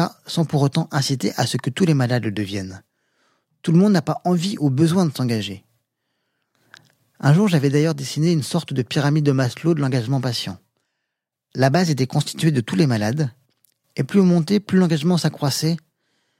sans pour autant inciter à ce que tous les malades le deviennent. Tout le monde n'a pas envie ou besoin de s'engager. Un jour, j'avais d'ailleurs dessiné une sorte de pyramide de Maslow de l'engagement patient. La base était constituée de tous les malades, et plus on montait, plus l'engagement s'accroissait,